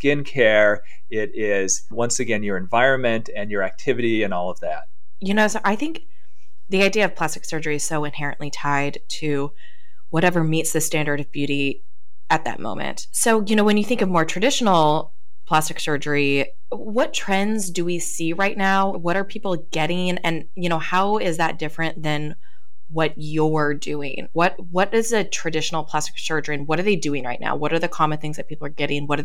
skincare it is once again your environment and your activity and all of that you know so i think the idea of plastic surgery is so inherently tied to whatever meets the standard of beauty at that moment so you know when you think of more traditional plastic surgery what trends do we see right now what are people getting and you know how is that different than what you're doing what what is a traditional plastic surgeon what are they doing right now what are the common things that people are getting what are